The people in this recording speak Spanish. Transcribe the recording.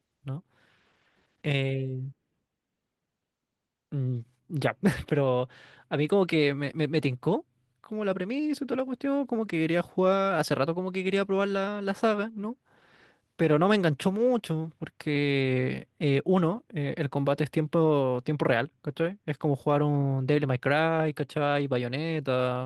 ¿no? Eh, mm, ya, pero a mí como que me, me, me tincó como la premisa y toda la cuestión, como que quería jugar, hace rato como que quería probar la, la saga, ¿no? pero no me enganchó mucho porque, eh, uno, eh, el combate es tiempo, tiempo real, ¿cachai? Es como jugar un Devil May Cry, ¿cachai? Bayonetta.